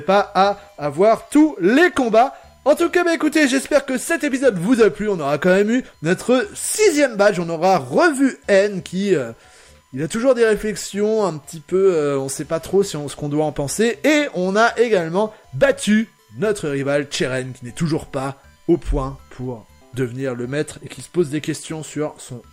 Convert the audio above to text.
pas à avoir tous les combats. En tout cas, bah écoutez, j'espère que cet épisode vous a plu. On aura quand même eu notre sixième badge. On aura revu N qui il a toujours des réflexions un petit peu, on euh, on sait pas trop si on, ce qu'on doit en penser. Et on a également battu notre rival Cheren qui n'est toujours pas au point pour devenir le maître et qui se pose des questions sur son